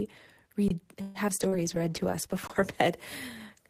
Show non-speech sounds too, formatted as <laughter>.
read, have stories read to us <laughs> before bed?